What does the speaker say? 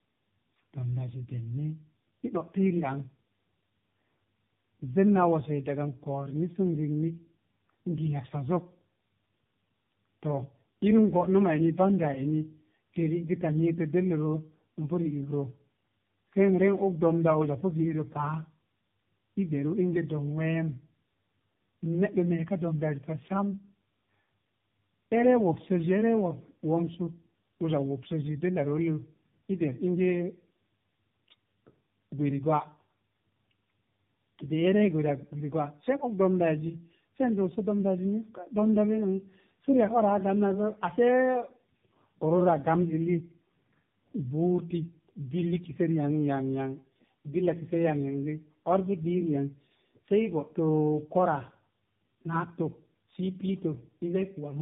sə domdaazi de̱nnei i ɗo'tei rian g zen naa wo̱siya diga n ko̱orini sə n regnik n gee yaksa zok to̱o̱ irim go'numa ri emi banda emi, de rigəta miitə dəllə roo, npu rigəkrə sei n ree oks domda uza pu rigəttə páá i deru inge dom we̱e̱m n mede meeka domdaazzi pa sam, é ree wopsozi ere wom womsuk uza wopsi dəlla rolla̱. I der inge gweri- gwa de'é ree gweri- gwa se é oks domdaazi, sei n doosə domdaazi minge ka sə ara a gamn ri akgə asse rora gamn eli buur ti billi i kissə ri ang yang yang billa kissə yang yang ar pu dii ri ang sei i go'tə ko̱ra na tokt səi piitə sə i záá i ku’ a